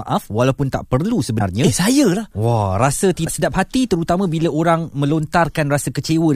maaf walaupun tak perlu sebenarnya. Eh, saya lah. Wah, rasa tidak sedap hati terutama bila orang melontarkan rasa kecewa